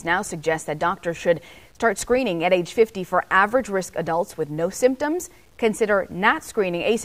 now suggests that doctors should start screening at age 50 for average risk adults with no symptoms, consider not screening